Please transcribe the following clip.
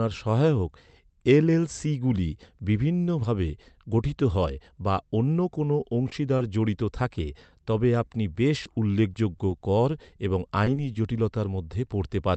সহায়ক এল.এল.সি.গুলি ভিন্ন ভাবে গঠিত হয় বা অন্য কোনও অংশীদার জড়িত থাকে, তবে আপনি বেশ উল্লেখযোগ্য কর এবং আইনি জটিলতার মধ্যে পড়তে